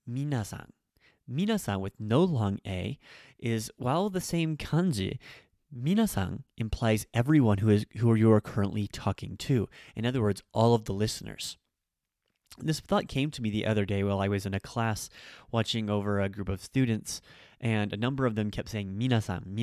minasan. Minasan with no long a is while the same kanji, minasan implies everyone who is who you are currently talking to. In other words, all of the listeners this thought came to me the other day while I was in a class watching over a group of students, and a number of them kept saying "minasan,